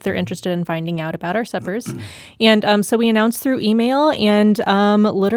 they're interested in finding out about our suppers. and so we announce through email, and